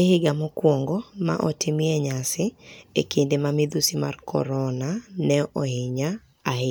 e higa mokwonigo ma otimie niyasi e kinide ma midhusi mar coronia ni e oniya